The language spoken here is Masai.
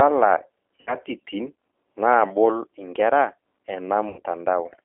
nkatitin naabol inkera ena mtandao.